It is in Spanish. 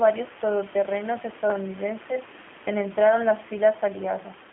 varios todoterrenos ""estadounidenses"" penetraron las filas aliadas.